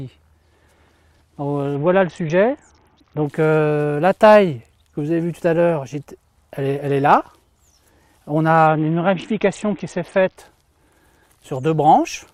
Euh, voilà le sujet. Donc euh, la taille que vous avez vue tout à l'heure, elle, est là. On a une ramification qui s'est faite sur deux branches.